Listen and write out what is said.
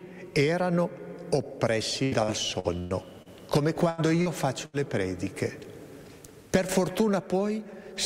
Erano oppressi dal sonno, come quando io faccio le prediche. Per fortuna poi